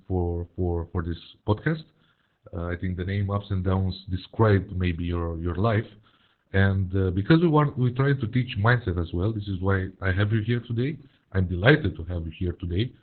for for for this podcast. Uh, I think the name ups and downs describe maybe your your life, and uh, because we want, we are trying to teach mindset as well. This is why I have you here today. I'm delighted to have you here today